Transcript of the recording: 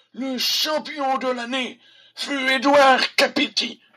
Le champion de l'année fut Eduard Capiti,